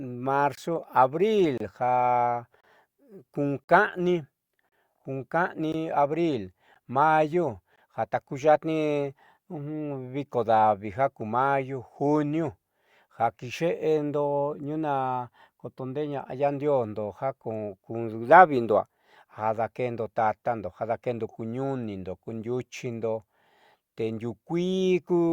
marzo abril ja kun ka'ani kun ka'ani abril mayu ja taakuya'atnii viko davi ja ku mayo junio ja kiixe'endo tniuuna katood'eña'a yaandiojndo ja kun daavindo ja dakendo tatando ja dakendo ku nuunindo ndiuchindo ten diuu kuii ku